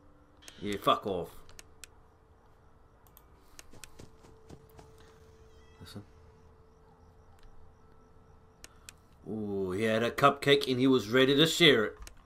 Yeah, fuck off. Listen. Ooh, he had a cupcake and he was ready to share it.